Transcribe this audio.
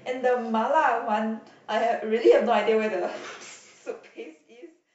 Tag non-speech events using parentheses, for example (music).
and the Mala one I had really have no idea where (breath) the soup paste is (breath)